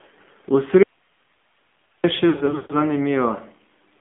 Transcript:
V sredo E še zelo zanimivo.